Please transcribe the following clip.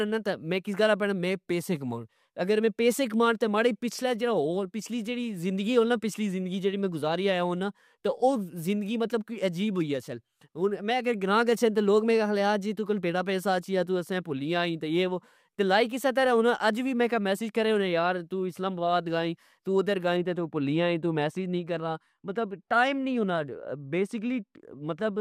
نا تہ میں کس گلہ پڑا میں پیسے کمان اگر میں پیسے کما تہ ماڑی پچھلہ جیڑا ہور پچھلی جیڑی زندگی ہولنا، پچھلی جیڑی زندگی میں گزاری آیاہونا او زندگی مطلب اجیب ہوئی گچھیل ۔ہن میں اگر گرا گچھا نا گرا آلے آکھن جی تو کل پینا پیا سے تہ اج تو ساڑے کی پلی گیا ای تہ یہ وہ۔ تہ لائک اسہ طرع ہونا اج وی میں کہ میسج کریو نا یار تو اسلام آباد گیا ای تو ادھر گیا ای تہ تو پلی گیا ای تو میسج نے کرنا مطلب ٹائم نی ہونا ۔بیسکلی